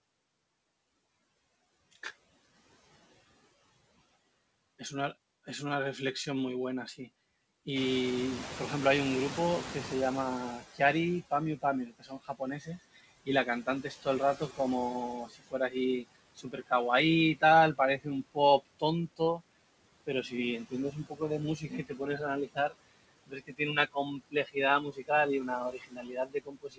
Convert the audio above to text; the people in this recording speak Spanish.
Es una, es una reflexión muy buena, sí. Y, por ejemplo, hay un grupo que se llama Kiari Pamio Pamio, que son japoneses, y la cantante es todo el rato como si fuera así super kawaii y tal, parece un pop tonto, Pero si entiendes un poco de música y te pones a analizar, ves que tiene una complejidad musical y una originalidad de composición